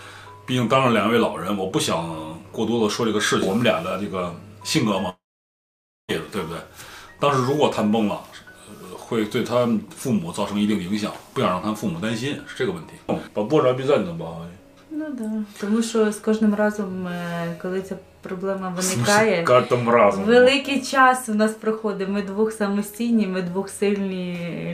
毕竟当着两位老人，我不想过多的说这个事情。我们俩的这个。性格嘛，烈的，对不对？当时如果谈崩了，会对他父母造成一定影响，不想让他父母担心，是这个问题。Побоже обязательно багає. Ну так, да. тому що з кожним разом, е, коли ця проблема виникає, разом. великий час у нас проходить. Ми двох самостійні, ми двох сильні